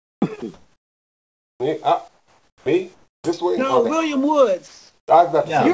me? Uh, me? This way? No, okay. William Woods. I Your